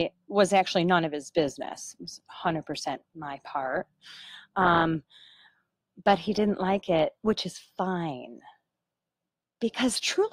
was actually none of his business. It was 100% my part. Um, but he didn't like it, which is fine. Because truly,